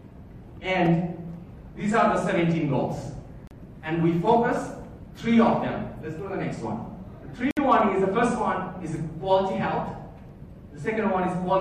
And these are the 17 goals. And we focus three of them. Let's go to the next one. The three one is the first one is quality health. The second one is quality